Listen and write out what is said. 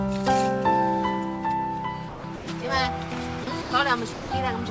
点啊？嗰两部手咧咁